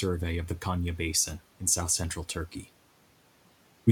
survey of the Konya Basin in south central Turkey. We had